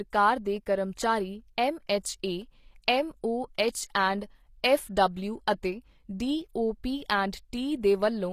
ਸਰਕਾਰ ਦੇ ਕਰਮਚਾਰੀ M H A, M O H and F W ਅਤੇ D O P and T ਦੇ ਵੱਲੋਂ